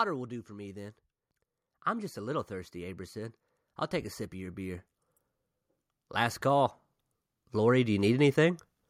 will do for me then. I'm just a little thirsty, Abra said. I'll take a sip of your beer. Last call. Lori, do you need anything?